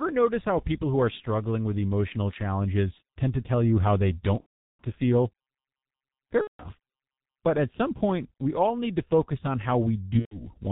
Ever notice how people who are struggling with emotional challenges tend to tell you how they don't to feel? Fair enough. But at some point, we all need to focus on how we do want